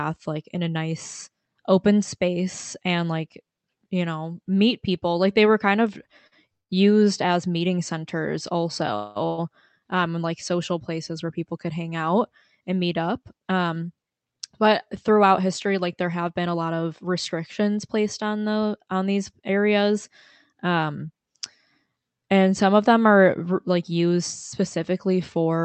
bath like in a nice open space and like you know, meet people. Like they were kind of used as meeting centers also, um, and like social places where people could hang out and meet up. Um, but throughout history, like there have been a lot of restrictions placed on the on these areas. Um, and some of them are like used specifically for